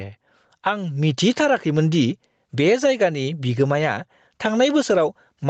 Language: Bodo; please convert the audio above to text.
आं मिथिथाराखैमोन दि बे जायगानि बिगोमाया थांनाय बोसोराव